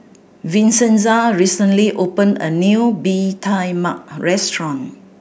Vincenza recently opened a new Bee Tai Mak restaurant